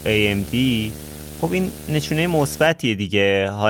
AMD خب این نشونه مثبتیه دیگه